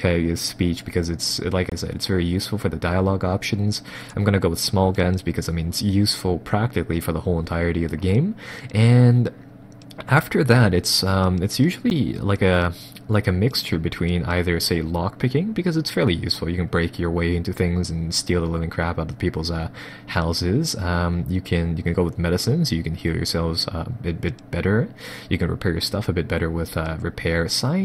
tag is speech because it's, like I said, it's very useful for the dialogue options. I'm going to go with small guns because, I mean, it's useful practically for the whole entirety of the game. And after that, it's um, it's usually like a like a mixture between either say lockpicking because it's fairly useful. You can break your way into things and steal the living crap out of people's uh, houses. Um, you can you can go with medicines. You can heal yourselves uh, a bit bit better. You can repair your stuff a bit better with uh, repair science.